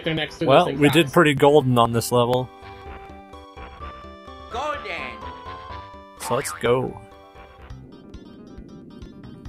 their next to. Well, we did pretty golden on this level. so let's go.